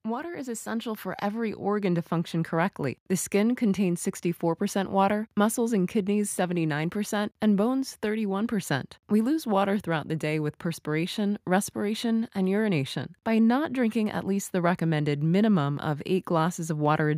Water is essential for every organ to function correctly. The skin contains 64% water, muscles and kidneys 79%, and bones 31%. We lose water throughout the day with perspiration, respiration, and urination. By not drinking at least the recommended minimum of 8 glasses of water a